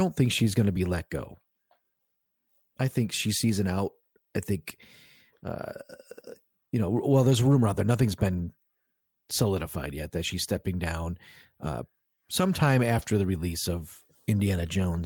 don't think she's going to be let go. I think she sees an out. I think, uh, you know, well, there's a rumor out there. Nothing's been solidified yet that she's stepping down uh, sometime after the release of Indiana Jones